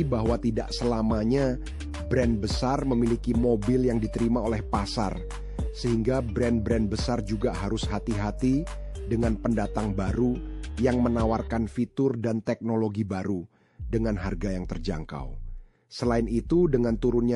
bahwa tidak selamanya brand besar memiliki mobil yang diterima oleh pasar. Sehingga brand-brand besar juga harus hati-hati dengan pendatang baru yang menawarkan fitur dan teknologi baru dengan harga yang terjangkau. Selain itu, dengan turunnya